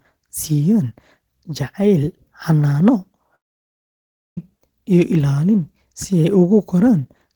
siiyaan jacayl, xannaano, iyo ilaalin si ay ugu koraan